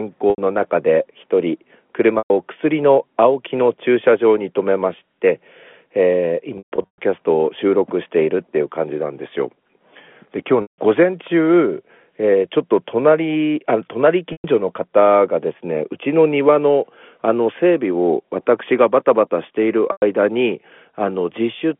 候の中で一人、車を薬の青木の駐車場に止めまして、えー、今、ポッドキャストを収録しているっていう感じなんですよ。で、今日午前中、えー、ちょっと隣、あ隣近所の方がですね、うちの庭の、あの、整備を私がバタバタしている間に、あの、自主